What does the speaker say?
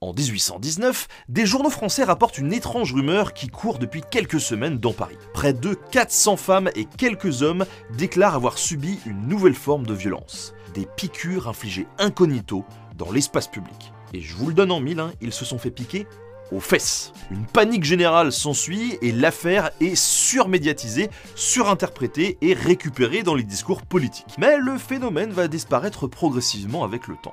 En 1819, des journaux français rapportent une étrange rumeur qui court depuis quelques semaines dans Paris. Près de 400 femmes et quelques hommes déclarent avoir subi une nouvelle forme de violence, des piqûres infligées incognito dans l'espace public. Et je vous le donne en mille, hein, ils se sont fait piquer aux fesses. Une panique générale s'ensuit et l'affaire est surmédiatisée, surinterprétée et récupérée dans les discours politiques. Mais le phénomène va disparaître progressivement avec le temps.